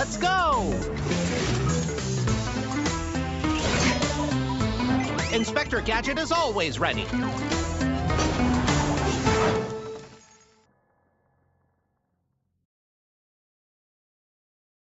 Let's go! Inspector Gadget is always ready.